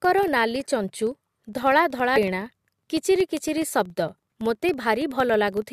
ତାଙ୍କର ନାଲି ଚଞ୍ଚୁ, ଧଳା ଧଳା ଡେଣା, କିଚିରି କିଚିରି ଶଦ୍ଦ, ମୋତେ ଭାରି ଭଲ ଲାଗୁଥିଲା